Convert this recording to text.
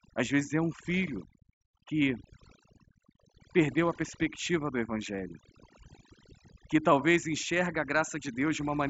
Às vezes é um filho que perdeu a perspectiva do Evangelho, que talvez enxerga a graça de Deus de uma maneira